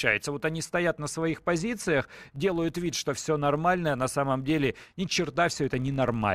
Вот они стоят на своих позициях, делают вид, что все нормально, а на самом деле ни черта все это ненормально.